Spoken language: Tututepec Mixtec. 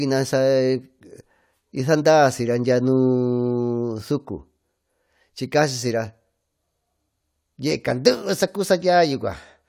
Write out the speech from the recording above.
cuiyaca i saandaa sira dya ñuú suucu chicachi syira caandeery saa cubi saa dya